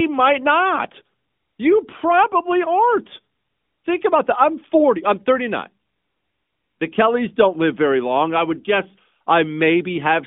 might not. You probably aren't. Think about that. I'm 40, I'm 39. The Kellys don't live very long. I would guess I maybe have